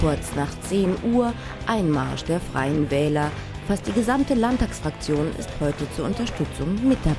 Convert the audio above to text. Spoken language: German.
Kurz nach 10 Uhr Einmarsch der Freien Wähler. Fast die gesamte Landtagsfraktion ist heute zur Unterstützung mit